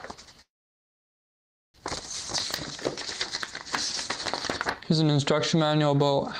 Here's an instruction manual about